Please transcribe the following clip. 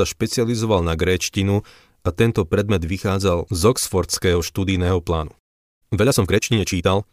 sa špecializoval na gréčtinu a tento predmet vychádzal z oxfordského študijného plánu. Veľa som v gréčtine čítal